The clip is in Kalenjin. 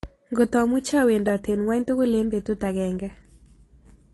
Ngot amuche awendat eng' ng'wony tugul eng betut agenge